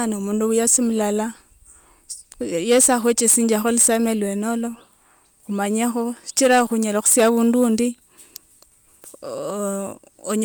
ni munde wayesi mulala, si yesi akhwechesinjiakho lusamia lwene olo manyekho shichira khunyala khutsia abundu wundi ooo